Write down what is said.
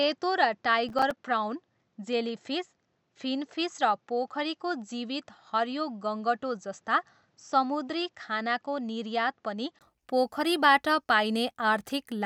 सेतो र tiger prawn, jellyfish, finfish र पोखरीको जीवित हरियो गँगटो जस्ता समुद्री खानाको निर्यात पनि पोखरीबाट पाइने आर्थिक